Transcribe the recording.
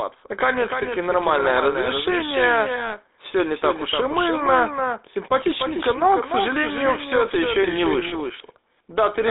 Наконец-таки нормальное разрешение, все не так уж и мыльно, Симпатичненько, но, к сожалению, все это еще не вышло. Даты